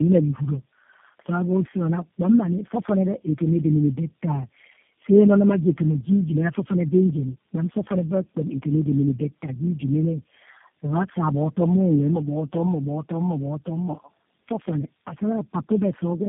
yina bhihuro faa bho, soo na kpam ani fofone re etoma adamane bee ta, see nonoma je etoma jujumene lofone bhujumene kpam fofone etoma adamane bee jujumene ozama saa bhotom bhu nwe mo, bho tom mo bho tom mo. Fofone saa paapa ubeso gwen